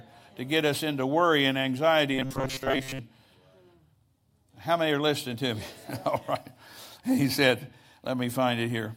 to get us into worry and anxiety and frustration. How many are listening to me? all right. He said, Let me find it here.